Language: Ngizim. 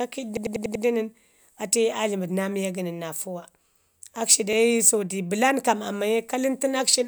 ka kiiɗu nən atu ye aa dləməɗ naa miyo gənən naa fawa. Akshi dai sotai bəlan kan amman ye ka tuntu naa akshi nən